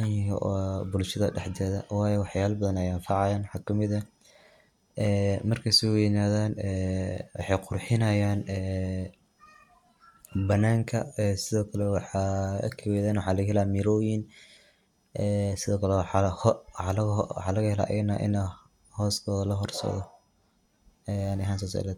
yahaay waa bulshadaa dhexdeeda waayo wax yaala badaan ayeey anfacayaan. waxa kamiid eeh ee markee soo weynadaan ee waxey qurxinayaan ee banaanka ee sidoo kalee waxa iyadanaa waxa lagaa heela miroyiin. ee sidoo kalee waxa lagaa heela iyadanaa inaa hoskodaa laa harsaado anii ahaan saase ilaa